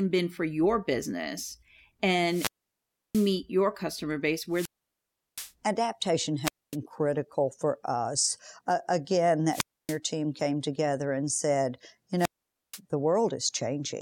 been for your business? And meet your customer base adaptation has critical for us. Uh, again, that team came together and said, you the world is changing